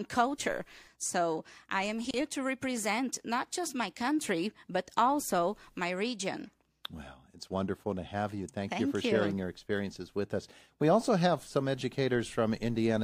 culture. So I am here to represent not just my country, but also my region. Well. It's wonderful to have you. Thank, Thank you for you. sharing your experiences with us. We also have some educators from Indiana